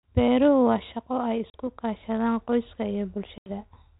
Beeruhu waa shaqo ay iska kaashadaan qoyska iyo bulshada.